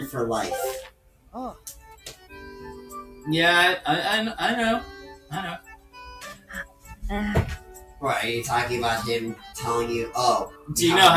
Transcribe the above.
for life. Oh. Yeah, I, I, I know. I know. Uh. What, are you talking about him telling you, oh... Do you know how